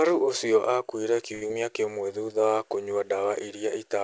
ũcio aakuire kiumia kĩmwe thutha wa kũnyua ndawa ĩrĩa